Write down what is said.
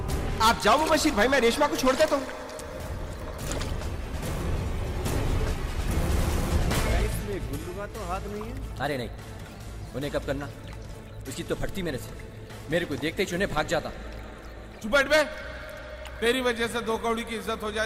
आप जाओ मशीन भाई मैं रेशमा को छोड़ देता हूं गुल्लू का तो हाथ नहीं है अरे नहीं उन्हें कब करना उसकी तो फटती मेरे से मेरे को देखते ही चुने भाग जाता चुपट बे तेरी वजह से दो कौड़ी की इज्जत हो जा